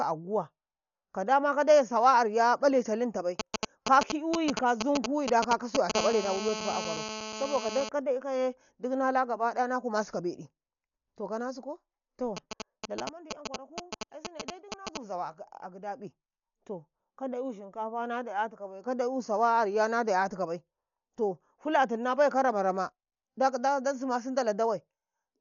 aguwa ka dama ka da'e sawa a riya ƃale calintabai ka ki euyi ka zunkuyi daka kasui a taƃare da iletika a kwarau saboka dak ka daikaye duk nala gaba waɗi na kumasika beɗi, to kanasiko to ndala mandi 'yan kwaraku aisune de duk nazu zawa aga a gidaƃi to ka da'eusawa a riya na da 'yatikabai to fulatun na baika rama -rama dakda dansuma sun ndala dawai